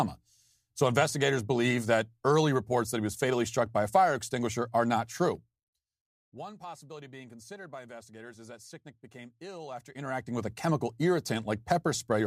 So investigators believe that early reports that he was fatally struck by a fire extinguisher are not true. One possibility being considered by investigators is that Sicknick became ill after interacting with a chemical irritant like pepper spray